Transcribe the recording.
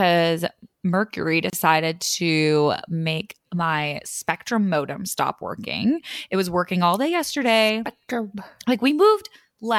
because Mercury decided to make my Spectrum modem stop working. It was working all day yesterday. Spectrum. Like we moved